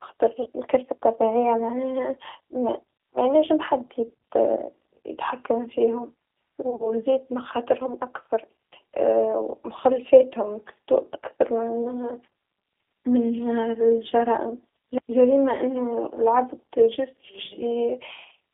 لكن الكوارث الطبيعية زلازل براكين، فيضانات، ترا هذه كلها من الأرض تتنفس تطلع ما فيها لا نفع ومضرة بنفس